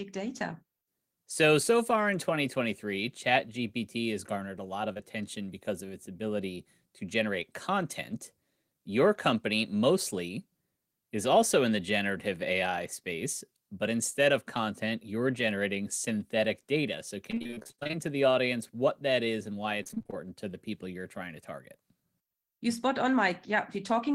data. So, so far in 2023, ChatGPT has garnered a lot of attention because of its ability to generate content. Your company mostly is also in the generative AI space but instead of content, you're generating synthetic data. So, can you explain to the audience what that is and why it's important to the people you're trying to target? You spot on, Mike. Yeah, we're talking